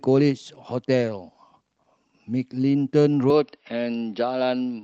College Hostel Mugliston Road and Jalan